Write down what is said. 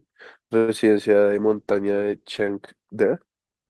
residencia de montaña de Changde.